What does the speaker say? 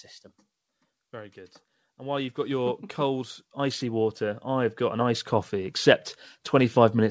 system. Very good. And while you've got your cold, icy water, I've got an iced coffee, except 25 minutes